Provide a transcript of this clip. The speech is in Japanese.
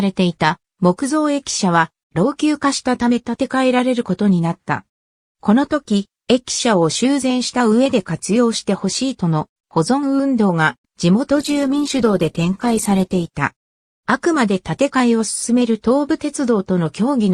れていた木造駅舎は老朽化したため建て替えられることになった。この時、駅舎を修繕した上で活用してほしいとの保存運動が地元住民主導で展開されていた。あくまで建て替えを進める東武鉄道との協議